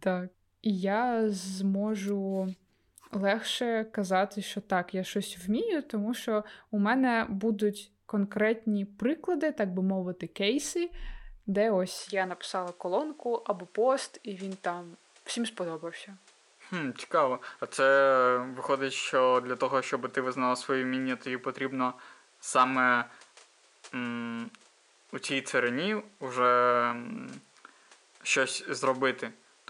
Так і я зможу легше казати, що так, я щось вмію, тому що у мене будуть конкретні приклади, так би мовити, кейси, де ось я написала колонку або пост, і він там всім сподобався. Хм, Цікаво. А це виходить, що для того, щоб ти визнала свої вміння, тобі потрібно саме м- у цій царині вже м- щось зробити.